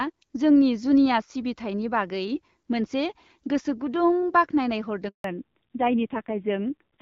जोंनि जुनिया सिबिथायनि बागै मोनसे गोसो गुदुं बाख्नायनाय हरदोंमोन, जायनि थाखाय जों